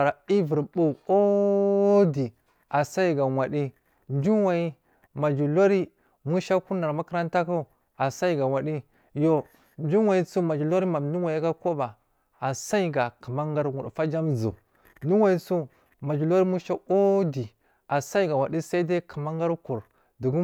uvir puwo woodiyyi a sai ga waddiyi jiwayi maja aluri musha akuran makuranta ku a sai ga waddiyi jiwayi su maja aluri madu wowa aga koba a sai ga kumagar wudu fuja a zowo jiwayiso maja aluri musha waddiyi a sai ga waddiyi sai dai kumangarkur dugu